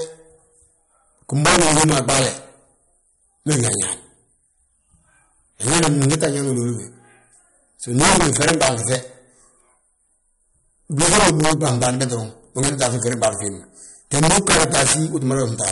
gimboonjina wi ma a ɓaale, we gí, añaan. Añaan, wi ma ngete añaanu uduulu wi Bluusu bluusini a ferin ɓaale, fiindi ma. Tee nduu ggaadi taasi, utin mada ntaaste,